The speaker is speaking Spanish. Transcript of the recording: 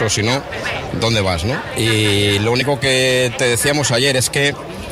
si no, ¿dónde vas? No? Y lo único que te decíamos ayer es que